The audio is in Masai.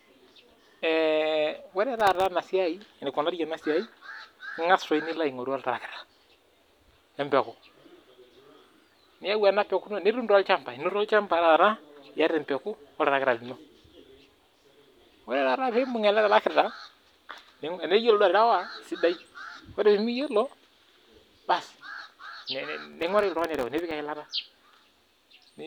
ore taata enikunari ena siai naa eng'as nilo aing'oru oltarakita wee mbeku niyau nipik olchamba ore taata pee ebung ele tractor tenaa eyiolou aterewa esidai ore pee miyiolo ning'oru oltung'ani orew nipik eyilata